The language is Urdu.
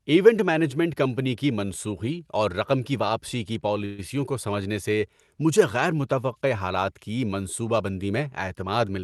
ایونٹ مینجمنٹ کمپنی کی منسوخی اور رقم کی واپسی کی پالیسیوں کو سمجھنے سے مجھے غیر متوقع حالات کی منصوبہ بندی میں اعتماد